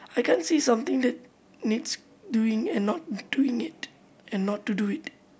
I can't see something that needs doing and not doing it and not to do it